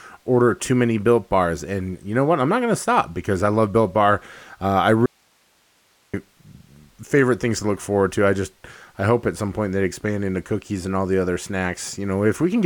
order too many Built Bars. And you know what? I'm not going to stop because I love Built Bar. Uh, I really favorite things to look forward to. I just I hope at some point they expand into cookies and all the other snacks. You know, if we can